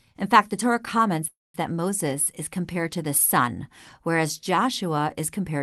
In fact, the Torah comments that Moses is compared to the sun, whereas Joshua is compared